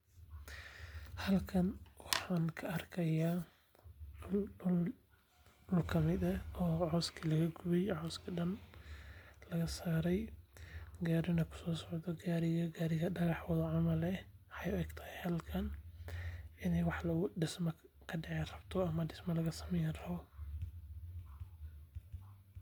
Halkan waxaan ka arkaa duul oo kamid ah duul oo cooska laga gooyay, cooskii dhan oo laga saaray, gaariina ku soo socdo. Gaarigaas oo gaarigu dhagax wado camal ah. Waxay u egtahay halkan in waax dhismo ka dhici rabto ama dhismo laga samayn rabbo.